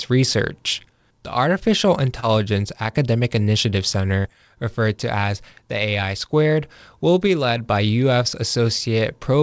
research. The Artificial Intelligence Academic Initiative Center, referred to as the AI Squared, will be led by UF's Associate